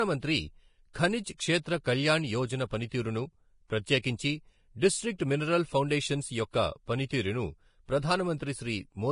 మంత్రి ఖనిజ్ క్షేత్ర కళ్యాణ్ యోజన పనితీరును, ప్రత్యేకించి డిస్ట్రిక్ట్ మినరల్ ఫౌండషన్స్ యొక్క పనితీరును ప్రధాన మంత్రి శ్రీ